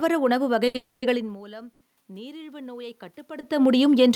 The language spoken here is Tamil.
உணவு வகைகளின் மூலம் நீரிழிவு நோயை கட்டுப்படுத்த முடியும் என்று நான்